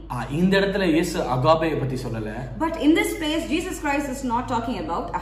ஆ இந்த இடத்துல இயேசு அகாபே பத்தி சொல்லல but in this place Jesus Christ is not talking about